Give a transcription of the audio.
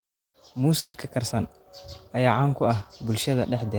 Muuska karsan ayaa caan ku ah bulshada dhexdeeda